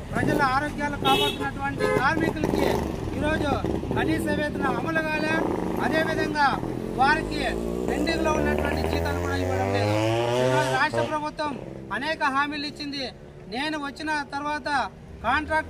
ప్రజల ఆరోగ్యాలు కాపాడుతున్నటువంటి కార్మికులకి ఈరోజు కనీస వేతనం అమలు కాలే అదేవిధంగా వారికి పెండింగ్లో ఉన్నటువంటి జీతాలు కూడా ఇవ్వడం లేదు ఈరోజు రాష్ట్ర ప్రభుత్వం అనేక హామీలు ఇచ్చింది నేను వచ్చిన తర్వాత కాంట్రాక్ట్